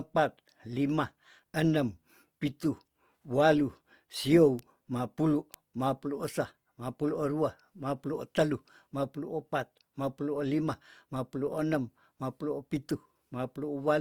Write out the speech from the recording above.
epat, lima, enem, pitu, walu, siou, mapulu, mapulu esa, mapulu erua, mapulu etelu, mapulu opat, mapulu olima, mapulu onem, mapulu opitu, mapulu owalu,